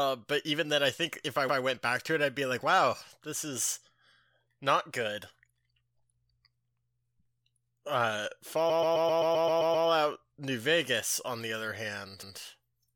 but even then, I think if I went back to it, I'd be like, wow, this is not good. Uh, Fallout New Vegas, on the other hand,